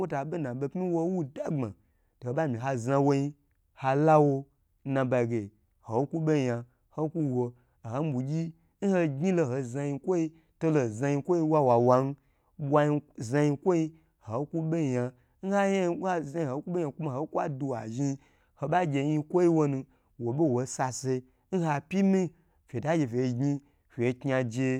tabe na be ku nwowu ngagbma to ho bma haza woyi hala wo ho ku bo yan ho kuwo oho ba gyi nho gni lo ho za yinkwo yin tolo hoza yin kwo yi wa wa wan bwa zan yikwoyi haku bo yan mha zan hokubo yan kuma ho kwaduwa zhn haba gye yin kwoyi wonu who be wo sase nha pyi mi feta gye fe gni fe